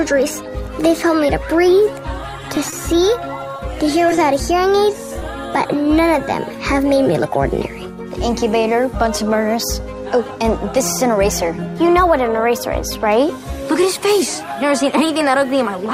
surgeries. They've helped me to breathe, to see, to hear without a hearing aid, but none of them have made me look ordinary. The incubator, bunch of burners. Oh, and this is an eraser. You know what an eraser is, right? Look at his face. I've never seen anything that ugly in my